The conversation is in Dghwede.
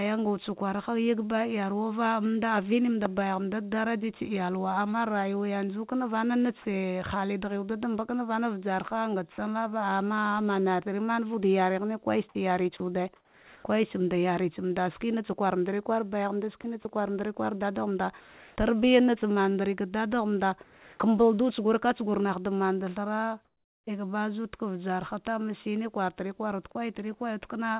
ga wuka tsakwa, bai iyalwava amamand avinamam da mbayah mauda da darija iyalwa ama rayuwa yazwi kana vana ah halidaghe wude idamaka vana, ujarha ghate tsanlaava. amametroman wudu yaritsawude. kwey tsanda yaritsand digina kwandarin kawa balghmanda shuvatsan kwarmabri wara dadagh mamda, larbinyatsa manardre dedigmanda vambubluka vanagh damadarthana kaba zudkayarha, nikwarteri kwar ni kwarterkwa wuche kana.